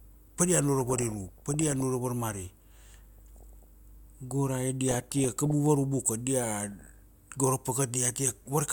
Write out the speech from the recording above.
padia nunure ra variru. Padia nunure ra varmari. Go ra e diatia kabu varubu ka. Dia, go ra pakat dia tia varkala